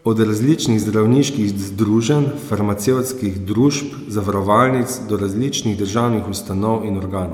Od različnih zdravniških združenj, farmacevtskih družb, zavarovalnic, do različnih državnih ustanov in organov.